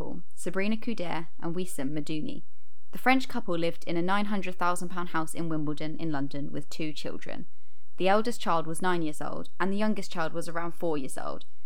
Sabrina Coudert and Wissam Madouni. The French couple lived in a £900,000 house in Wimbledon in London with two children. The eldest child was nine years old, and the youngest child was around four years old.